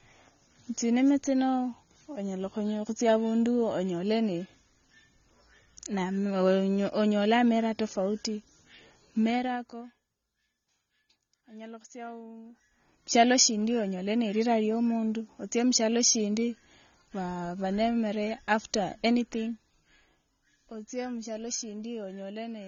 tsinimi tsino onyalakhunyo khutsia abundu onyole ni namu onyo- onyole amera tofauti, mera ako onyala khutsia uu mushialo shindi onyole nelila lio mundu otsie mushialo shindi baa banemere after anything, otsie mushialo shindi onyole ne